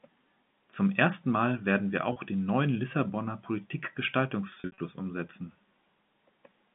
Zum ersten Mal werden wir auch den neuen Lissabonner Politikgestaltungszyklus umsetzen.